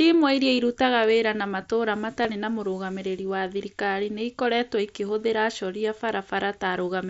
ĩmwe iria irutaga wĩra na matũũra matarĩ na mũrũgamĩrĩri wa thirikari nĩ ikoretwo ikĩhũthĩra acori a barabara ta arũgamĩrĩri